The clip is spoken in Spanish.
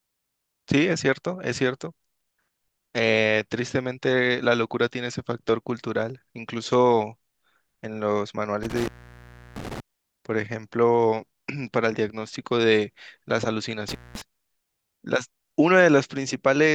Sí, es cierto, es cierto. Eh, tristemente la locura tiene ese factor cultural. Incluso en los manuales Por ejemplo, para el diagnóstico de las alucinaciones, las, uno de los principales